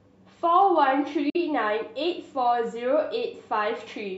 four one three nine eight four zero eight five three